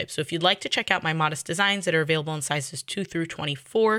So if you'd like to check out my modest designs that are available in sizes 2 through 24,